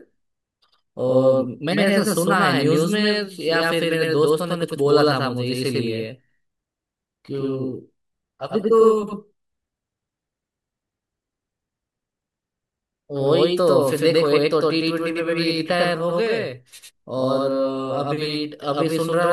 और मैंने ऐसा सुना है न्यूज़ में या फिर मेरे दोस्तों ने कुछ बोला था मुझे इसीलिए क्यों अभी तो वही तो फिर देखो एक तो टी ट्वेंटी में भी रिटायर हो गए और अ, अभी अभी सुन रहा